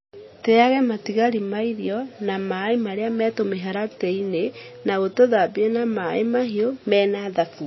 Teaga matigari ma irio na maaĩ marĩa me tũmĩharatĩ-inĩ , na ũtũthambie na maaĩ mahiũ me na thabuni.